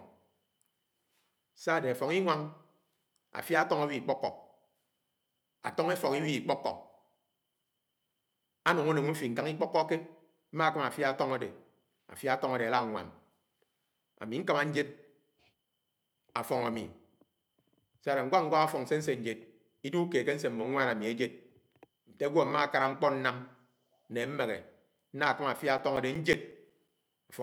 sá-áde afóng inwáng afia atóng ami ikpọkọ àtọ́ng éfọk iwihi ikpọkọ anúng áném ùfik ñkánágá ikpọkọké afiá atóng adi alanwám ami ñkámá ñjed àfóng ami sa-ade ñwák ñwák àfóng sé ñse njéd idéhé ukeed ke ñse ñwo ñwán ami ájéd, nte ágwo mmáhádá ñkpo nám né ameghé nna kama afia atóng ádé njéd áfóng